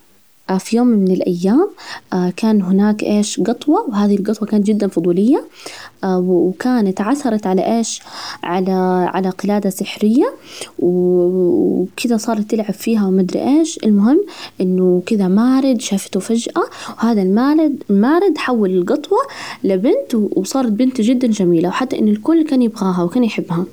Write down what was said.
في يوم من الأيام كان هناك إيش؟ قطوة، وهذه القطوة كانت جداً فضولية، وكانت عثرت على إيش؟ علي على قلادة سحرية، وكذا صارت تلعب فيها وما أدري إيش، المهم إنه كذا مارد شافته فجأة، وهذا المارد مارد حول القطوة لبنت وصارت بنت جداً جميلة، وحتى إن الكل كان يبغاها وكان يحبها.